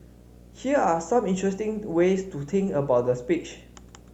here are some interesting ways to think about the speech